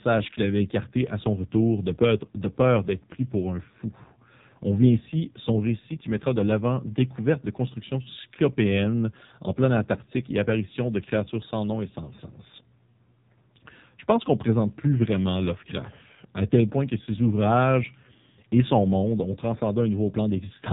passages qu'il avait écartés à son retour de peur, d'être pris pour un fou. On vit ainsi son récit qui mettra de l'avant découverte de constructions cyclopéennes en plein Antarctique et apparition de créatures sans nom et sans sens. Je pense qu'on ne présente plus vraiment Lovecraft, à tel point que ses ouvrages et son monde ont transcendé un nouveau plan d'existence